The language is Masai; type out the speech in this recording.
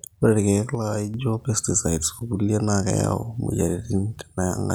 ore irkiek laijo pesticides o kulie naa keyau moyiaritin teneyengari